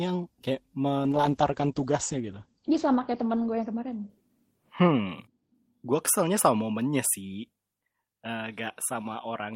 yang kayak menelantarkan tugasnya gitu. Iya sama kayak temen gue yang kemarin. Hmm, gue keselnya sama momennya sih. Uh, gak sama orangnya.